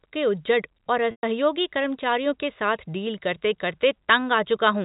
आपके उजड्ड और असहयोगी कर्मचारियों के साथ डील करते करते तंग आ चुका हूँ।